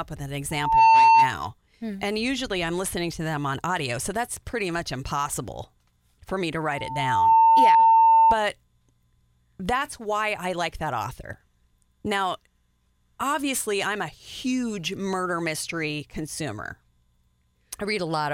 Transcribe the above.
up with an example right now. Hmm. And usually I'm listening to them on audio. So that's pretty much impossible for me to write it down. Yeah. But that's why I like that author. Now, obviously, I'm a huge murder mystery consumer. I read a lot